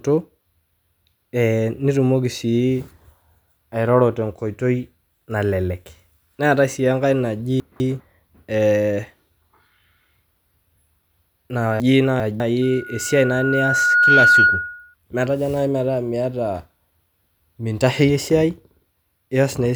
nitumoki sii airoro te nkoitoi nalelek, neatae sii enkae najii naii esiaii naa niyas kila siku, netaa naa nai nmetaa mintacheiye siai, niyas na